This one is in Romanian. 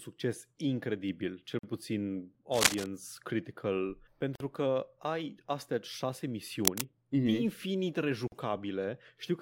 succes incredibil, cel puțin audience, critical, pentru că ai astea șase misiuni mm-hmm. infinit rejucabile. Știu